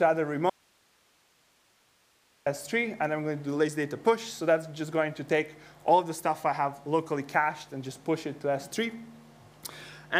to add a remote. S3, and I'm going to do lazy data push. So that's just going to take all the stuff I have locally cached and just push it to S3.